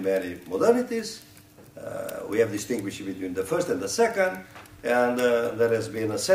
many modernities, uh, we have distinguished between the first and the second, and uh, there has been a